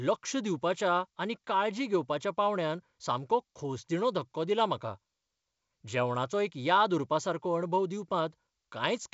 लक्ष दिवपाच्या आनी काळजी घेवपाच्या पांवड्यान सामको खोसदिणो धक्को दिला म्हाका, जेवणाचो एक याद उरपासारको अणभव दिवपांत कांयच